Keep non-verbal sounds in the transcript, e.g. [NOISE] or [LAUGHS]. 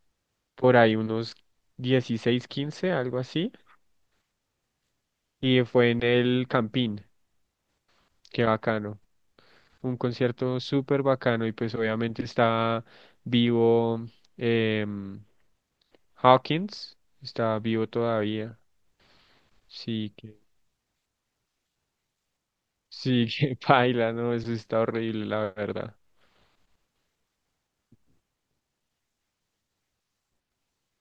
por ahí unos 16 15, algo así. Y fue en el Campín, qué bacano. un concierto súper bacano y pues obviamente está vivo em, Hawkins, está vivo todavía. Sí, que, sí, [LAUGHS] que baila, ¿no? Eso está horrible, la verdad.